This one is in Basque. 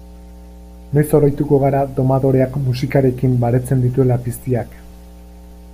Noiz oroituko gara domadoreak musikarekin baretzen dituela piztiak?